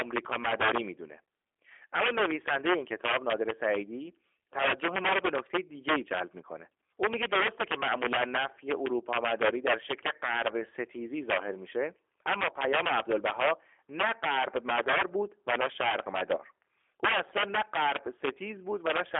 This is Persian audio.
آمریکا مداری میدونه اما نویسنده این کتاب نادر سعیدی توجه ما رو به نکته دیگه ای جلب میکنه او میگه درسته که معمولا نفی اروپا مداری در شکل غرب ستیزی ظاهر میشه اما پیام عبدالبها نه غرب مدار بود و نه شرق مدار او اصلا نه غرب ستیز بود و نه